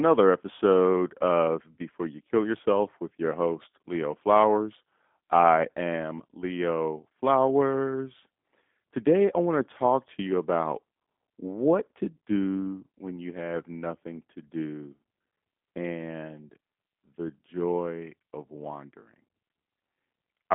another episode of Before You Kill Yourself with your host, Leo Flowers. I am Leo Flowers. Today, I want to talk to you about what to do when you have nothing to do and the joy of wandering. I